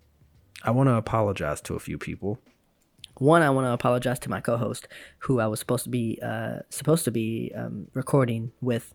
I want to apologize to a few people. One, I want to apologize to my co-host, who I was supposed to be uh, supposed to be um, recording with